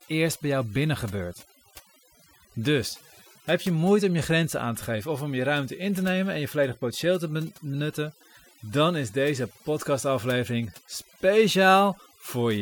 eerst bij jou binnen gebeurt. Dus heb je moeite om je grenzen aan te geven of om je ruimte in te nemen en je volledig potentieel te benutten? Dan is deze podcastaflevering speciaal voor